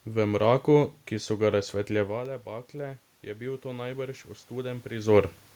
V mraku, ki so ga razsvetljevale bakle, je bil to najbrž ostuden prizor.